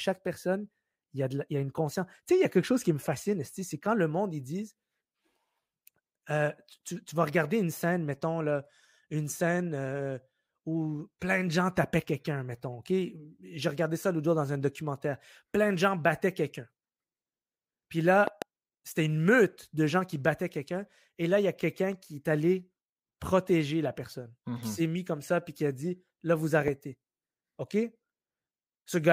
chaque personne, il y, a une conscience. Tu sais, il y a quelque chose qui me fascine, c'est quand le monde, ils disent euh, tu, vas regarder une scène, mettons, là, une scène euh, où plein de gens tapaient quelqu'un, mettons. ok J'ai regardé ça l'autre jour dans un documentaire. Plein de gens battaient quelqu'un. Puis là, c'était une meute de gens qui battaient quelqu'un. Et là, il y a quelqu'un qui est allé protéger la personne, Il qui mhm. s'est mis comme ça, puis qui a dit Là, vous arrêtez. OK Ce gars-là,